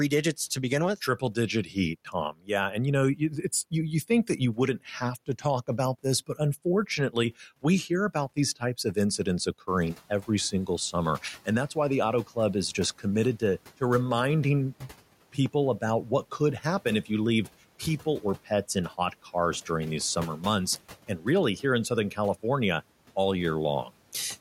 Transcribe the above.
digits to begin with? Triple digit heat, Tom. Yeah. And you know, it's you you think that you wouldn't have to talk about this, but unfortunately, we hear about these types of incidents occurring every single summer. And that's why the Auto Club is just committed to to reminding people about what could happen if you leave people or pets in hot cars during these summer months, and really here in Southern California all year long.